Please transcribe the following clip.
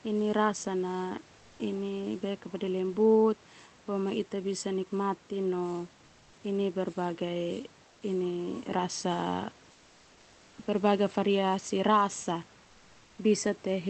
rasa na ini lembut ita bisa nikmati no berbagai rasa berbagai variasi rasa, bisa teh